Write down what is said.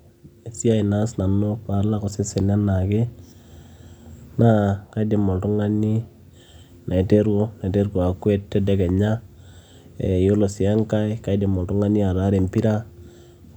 esiai naas nanu paalak osesen anaake naa kaidim oltung'ani naiteru, naiteru akwet tedekenya ee yiolo sii enkay kaidim oltung'ani ataara empira